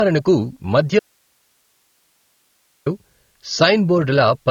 ఉదాహరణకు మద్యం సైన్ బోరర్డుల